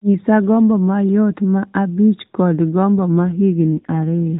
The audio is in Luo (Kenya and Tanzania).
nyisa gombo mayot ma abich kod gombo ma higni ariyo